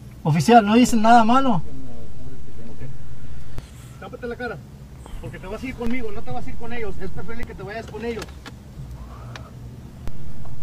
Oficial, no hice nada malo. Tápate la cara. Porque te vas a ir conmigo, no te vas a ir con ellos. Es preferible que te vayas con ellos.